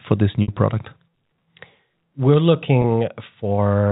for this new product? We're looking for